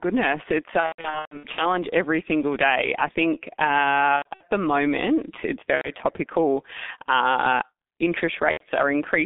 goodness, it's a um, challenge every single day. I think uh, at the moment it's very topical. Uh, interest rates are